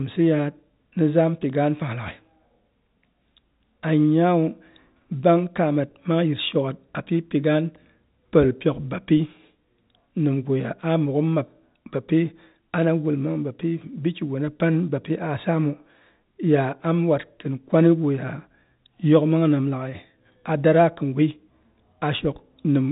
nimsa yaad mizampi gaan pang laghai a nyawu, bang kaa met mang yis swaghet api pigaan pəlpyok bapi nimguya ah mukghim map bapi, ana gul mang bapi bikigun pan bapi ah saamu. Ya am wat khin kwani guya yokmang nam laghai a dara kɨn wui ashok nim